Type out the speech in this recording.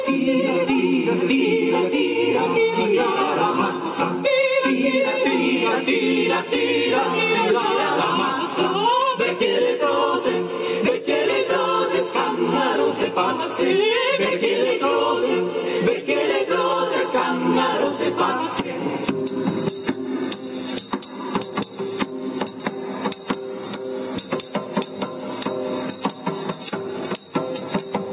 Tira, tira, tira, tira, tira la mazza. Tira, tira, tira, tira, tira la mazza. Oh, vecchie letrose vecchie cose scangarose pazze, vecchie letrose, vecchie letrose, scangarose pazze.